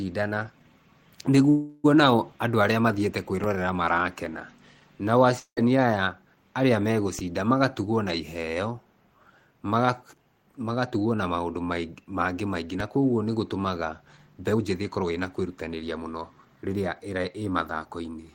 maracindana, nĩguo nao andũ arĩa mathiĩte kwĩrorera marakena, nao acindani aya arĩa megũcinda magatugwo na iheo, magatugwo na maũndũ mangĩ maingĩ na kwoguo nĩ gũtũmaga mbeũ njĩthĩ ĩkorwo ĩna kwĩrutanĩria mũno rĩrĩa ĩ mathako-inĩ.